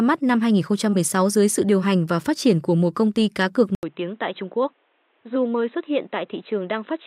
mắt năm 2016 dưới sự điều hành và phát triển của một công ty cá cược nổi tiếng tại Trung Quốc. Dù mới xuất hiện tại thị trường đang phát